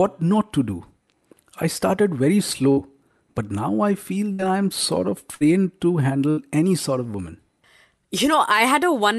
What not to do I started very slow But now I feel that I'm sort of trained to handle any sort of woman. You know, I had a one